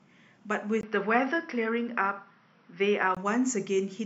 but with the weather clearing up they are once again